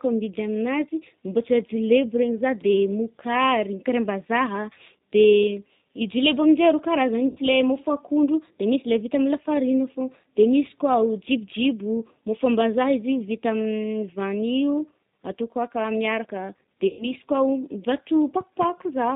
ambidy aminazy, mamboàtra jileby regny zah, de mokary, mokary ambazaha. De i jilebo amizay roa karazana, misy le mofo akondro, de misy le vita amy la farine fôgno. De misy koao jibijibo, mofo ambazaha izio vita amin’ny vanille io atôko aka miaraka. De misy koao mivarotro pakopako zaho.